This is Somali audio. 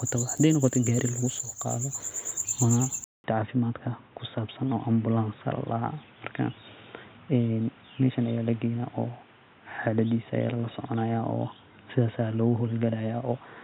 noqoto in gari lugusoqado wana qeyb cafimad kusabsan oo ambulans aya ladaha oo meeshan aya lageyna oo xaladisa aya lalasoconaya oo sidas aya luguhowgalaya oo